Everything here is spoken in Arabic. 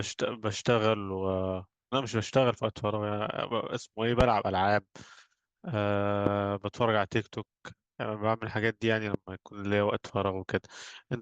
بشت- بشتغل و لا مش بشتغل في وقت فراغي آه، ب- اسمه ايه بلعب العاب أه بتفرج على تيك توك يعني أنا بعمل الحاجات دي يعني لما يكون ليا وقت فراغ وكده